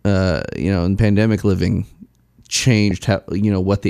uh, you know, and pandemic living changed how you know what the